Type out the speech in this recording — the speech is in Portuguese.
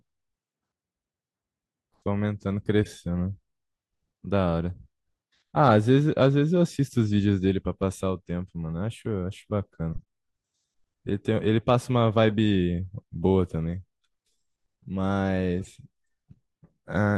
Tô aumentando, crescendo. né? Da hora. Ah, às vezes, às vezes eu assisto os vídeos dele pra passar o tempo, mano. Eu Acho, eu acho bacana. Ele tem, ele passa uma vibe boa também. Mas ah,